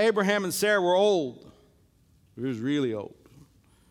Abraham and Sarah were old. He was really old.